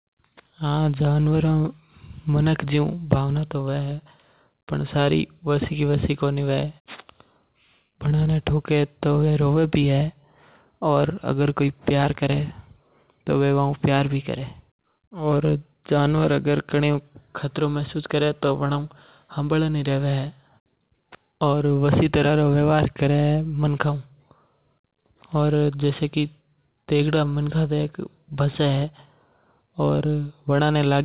देखो सा हुक्म जानवरा में भी इंसाणा यू भावना तो हवे पर सारी वासी की वासी कोनी हवे। वाणे कोई मारे तो वे रोवे भी है और कोई प्यार करे तो वे प्यार भी करे। जैसे कि टेगड़ा मनका ने देख भासे भी है पर वणा हु